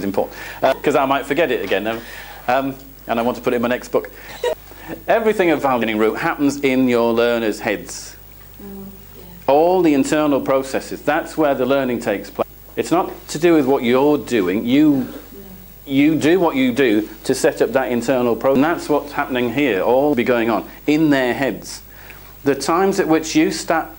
important, because um, I might forget it again, um, and I want to put it in my next book. everything of value training room happens in your learners' heads. Mm, All the internal processes, that's where the learning takes It's not to do with what you're doing. You, you do what you do to set up that internal process. And that's what's happening here. All be going on in their heads. The times at which you step,